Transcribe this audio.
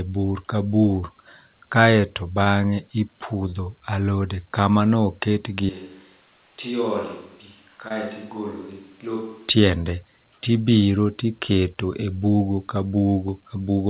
bur ka bur kaeto bang'e ipudho alode kama no ket gie . tiole pii kaeti golo gi lop tiende tibiro tikete e bugo ka bugo ka bugo